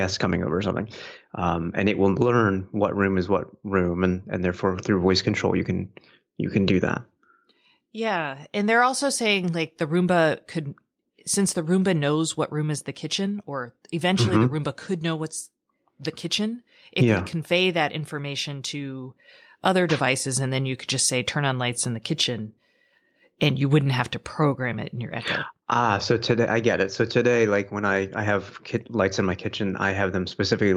guests coming over or something, um, and it will learn what room is what room, and and therefore through voice control you can you can do that. Yeah. And they're also saying like the Roomba could, since the Roomba knows what room is the kitchen, or eventually mm-hmm. the Roomba could know what's the kitchen, it yeah. could convey that information to other devices. And then you could just say, turn on lights in the kitchen and you wouldn't have to program it in your Echo. Ah, so today I get it. So today, like when I I have kit- lights in my kitchen, I have them specifically